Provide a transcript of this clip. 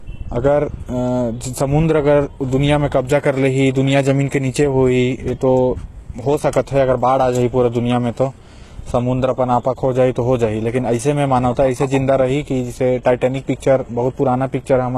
अगर समुद्र दुनिया म कब्जा कर लही मानकी अगर जमीन के ऊपर पानी आ जाए त ऐसा हो सकत हे। अगर समुद्र अपन आपा खो दे लेकिन ऐसन कभी